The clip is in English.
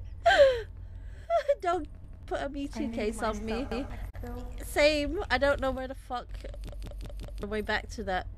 sorry. don't don't put a meeting case on me. Same. I don't know where the fuck. We need to find our way back to that